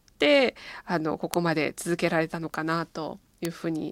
て、うん、あのここまで続けられたのかなというふうに